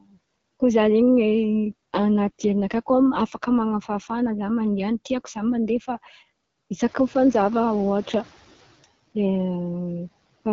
koa koa zen̈y an̈aty jerinakà koa afaka man̈afafan̈a zah mandeha an̈y fa tiako zah mandeha fa isaky ny fanjava ôhatra fa